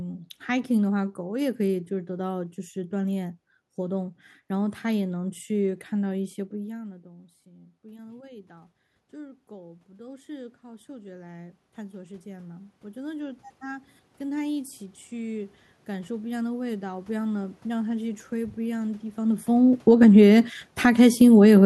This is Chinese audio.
，hiking 的话，狗也可以就是得到就是锻炼活动，然后它也能去看到一些不一样的东西，不一样的味道。就是狗不都是靠嗅觉来探索世界吗？我真的就是带它跟它一起去感受不一样的味道，不一样的，让它去吹不一样地方的风，我感觉它开心，我也